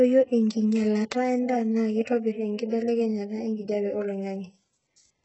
enkinyalata endaa naa keitobir enkibelekenyata enkijape oloingangi